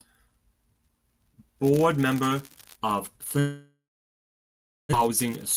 Board Member of Flintshire Housing